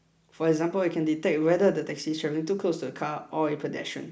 for example it can detect whether the taxi is travelling too close to a car or a pedestrian